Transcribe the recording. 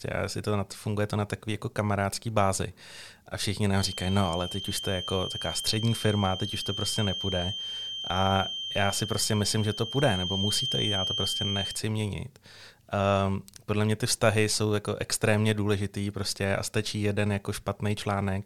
a si to na, funguje to na takový jako kamarádský bázi. A všichni nám říkají, no ale teď už to je jako taká střední firma, teď už to prostě nepůjde. A já si prostě myslím, že to půjde, nebo musí to jít, já to prostě nechci měnit. Um, podle mě ty vztahy jsou jako extrémně důležitý prostě a stačí jeden jako špatný článek